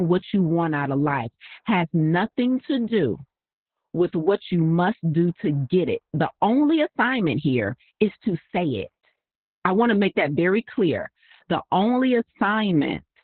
what you want out of life has nothing to do with what you must do to get it. The only assignment here is to say it. I want to make that very clear. The only assignment